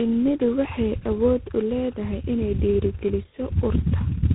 Shinnidu waxay awood u leedahay inay dhiirigeliso urta.